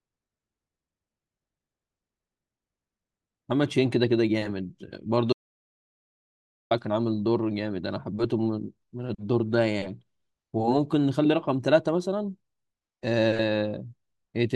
محمد شاهين كده كده جامد برضه كان عامل دور جامد أنا حبيته من, من الدور ده يعني وممكن نخلي رقم ثلاثة مثلا آه... إيه